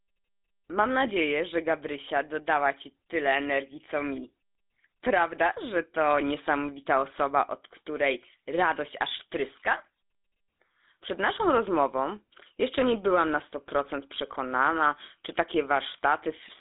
Mam nadzieję, że Gabrysia dodała ci tyle energii co mi. Prawda, że to niesamowita osoba, od której radość aż tryska? Przed naszą rozmową jeszcze nie byłam na 100% przekonana, czy takie warsztaty z